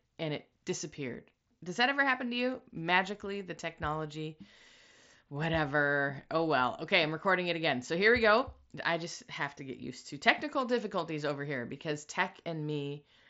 and it disappeared. Does that ever happen to you? Magically, the technology, whatever. Oh well. Okay, I'm recording it again. So here we go. I just have to get used to technical difficulties over here because tech and me